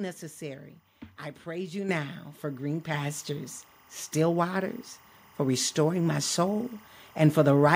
necessary. I praise you now for green pastures, still waters, for restoring my soul, and for the right